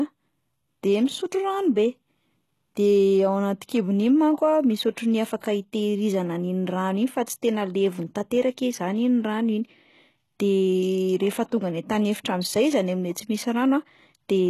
a, de misotro rano be, de ao anaty kibony iny manko a misy ohatry ny afaka itahirizana an'iny rano iny fa tsy tena levony tanteraka izany iny rano iny, de rehefa tonga any an-tany efitra amin'izay izy any amin'ilay tsy misy rano a, de